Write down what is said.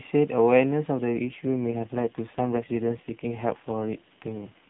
said awareness of the issue may have led to some residents seeking help for it too